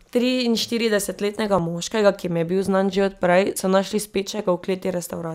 Triinštiridesetletnega moškega, ki jim je bil znan že od prej, so našli spečega v kleti restavracije.